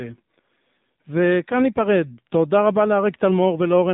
וכאן ניפרד. תודה רבה לאריק תלמור ולאורן